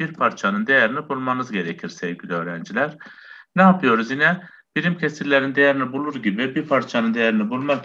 bir parçanın değerini bulmanız gerekir sevgili öğrenciler. Ne yapıyoruz yine? birim kesirlerin değerini bulur gibi bir parçanın değerini bulmak